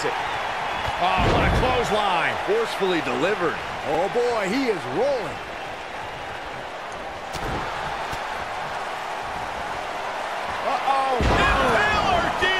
it. Oh, what a clothesline. Forcefully delivered. Oh, boy, he is rolling. Uh-oh.